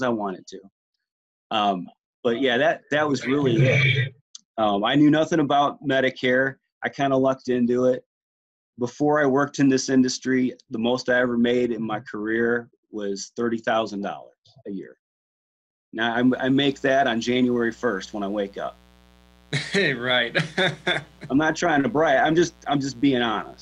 I wanted to. Um, but yeah, that that was really it. Um, I knew nothing about Medicare. I kind of lucked into it. Before I worked in this industry, the most I ever made in my career was thirty thousand dollars a year. Now I, I make that on January first when I wake up. Hey, right. I'm not trying to brag. I'm just I'm just being honest.